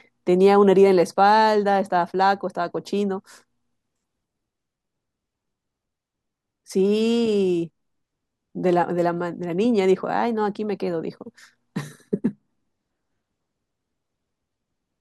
tenía una herida en la espalda, estaba flaco, estaba cochino. Sí, de la, de la, ma- de la niña dijo, ay, no, aquí me quedo, dijo.